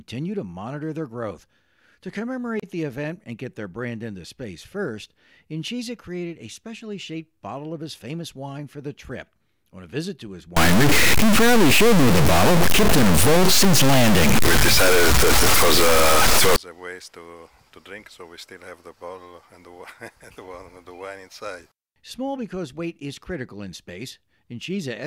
continue to monitor their growth. To commemorate the event and get their brand into space first, Incisa created a specially shaped bottle of his famous wine for the trip. On a visit to his winery, he proudly showed me the bottle kept in a vault since landing. We decided that it was a, uh, it was a waste to, to drink, so we still have the bottle and the, the wine inside. Small because weight is critical in space. Incisa